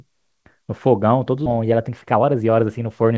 no fogão, todos e ela tem que ficar horas e horas assim no forno